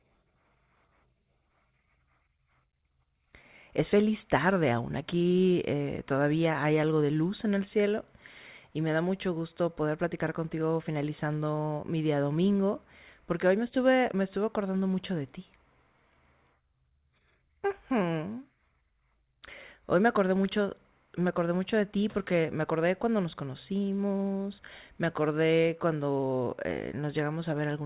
Es feliz tarde aún. Aquí eh, todavía hay algo de luz en el cielo y me da mucho gusto poder platicar contigo finalizando mi día domingo, porque hoy me estuve, me estuve acordando mucho de ti. Hmm. Hoy me acordé mucho, me acordé mucho de ti porque me acordé cuando nos conocimos, me acordé cuando eh, nos llegamos a ver alguna